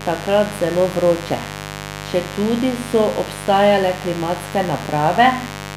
takrat zelo vroče, četudi so obstajale klimatske naprave,